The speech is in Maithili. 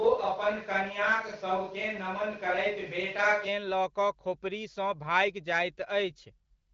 अपन कनिआँक शवकेँ नमन करैत बेटाकेँ लऽ कऽ खोपड़िसँ भागि जाइत अछि।